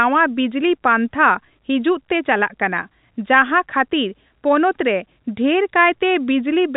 ᱱᱟᱣᱟ ᱵᱤᱡᱽᱞᱤ ᱯᱟᱱᱛᱷᱟ ᱦᱤᱡᱩᱜ ᱛᱮ ᱪᱟᱞᱟᱜ ᱠᱟᱱᱟ, ᱡᱟᱸᱦᱟ ᱠᱷᱟᱹᱛᱤᱨ ᱯᱚᱱᱚᱛ ᱨᱮ ᱰᱷᱮᱨ ᱠᱟᱭᱛᱮ ᱵᱤᱡᱽᱞᱤ